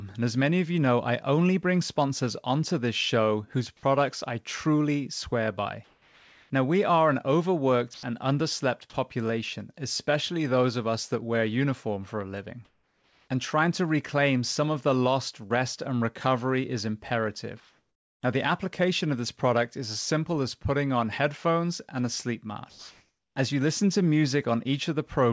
and as many of you know, I only bring sponsors onto this show whose products I truly swear by. Now, we are an overworked and underslept population, especially those of us that wear uniform for a living. And trying to reclaim some of the lost rest and recovery is imperative. Now, the application of this product is as simple as putting on headphones and a sleep mask. As you listen to music on each of the